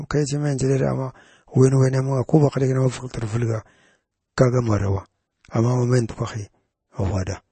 kai tsum memnjdiɗarga amma nwan wana munna ko ba hidikin ma vulghatir vulga kaga marawa ama mama’i ndkwahi ghua ɗa